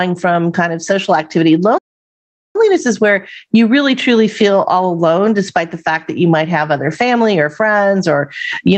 from kind of social activity. Loneliness is where you really truly feel all alone, despite the fact that you might have other family or friends or, you